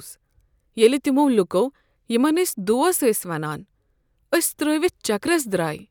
ییٚلہ تِمو لوٗکو یِمن أسۍ دوست ٲسۍ ونان أسۍ ترٲوِتھ چكرس درٛاے۔